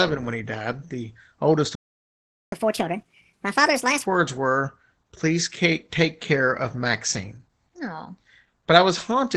11 when he died, the oldest of four children. My father's last words were, Please take care of Maxine. Aww. But I was haunted